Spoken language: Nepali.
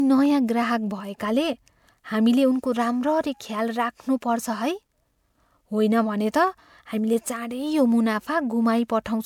नयाँ ग्राहक भएकाले हामीले उनको राम्ररी ख्याल राख्नुपर्छ है। होइन भने त हामीले चाँडै यो मुनाफा गुमाइपठाउँछौँ